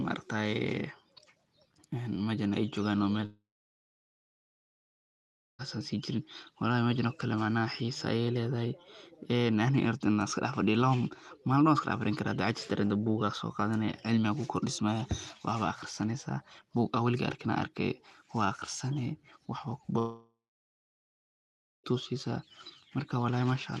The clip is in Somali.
aay joogan waa meel waxaas aan sii jirin, walahi meeshan oo kale xiisa ayeey ledahay, inaad iska dex fadido, maalin dan ayaa iska dex fadee, hadaad cajis dareento buug ayaa soo qaadane cilmi ayaa kuu kordismaaya, wax ayaad aqrisaneysa, buug aad weliga arkin ayaa Arkin, waad aqrisaneysa, toose, marka walahi Masha